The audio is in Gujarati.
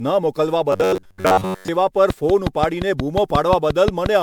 ન મોકલવા બદલ ગ્રાહક સેવા પર ફોન ઉપાડીને બૂમો પાડવાની મને